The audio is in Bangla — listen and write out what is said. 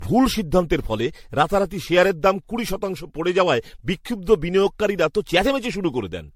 ভুল সিদ্ধান্তের ফলে রাতারাতি শেয়ারের দাম কুড়ি শতাংশ পড়ে যাওয়ায় বিক্ষুব্ধ বিনিয়োগকারীরা তো চেঁচামেচি শুরু করে দেন।